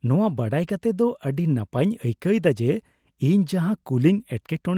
ᱱᱚᱣᱟ ᱵᱟᱰᱟᱭ ᱠᱟᱛᱮ ᱫᱚ ᱟᱹᱰᱤ ᱱᱟᱯᱟᱭᱤᱧ ᱟᱹᱭᱠᱟᱹᱣ ᱮᱫᱟ ᱡᱮ , ᱤᱧ ᱡᱟᱦᱟᱸ ᱠᱩᱞᱤᱝ ᱮᱴᱠᱮᱴᱚᱲᱮ